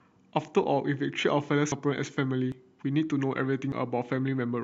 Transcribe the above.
after all if we treat our fellow Singaporean as family we need to know everything about our family member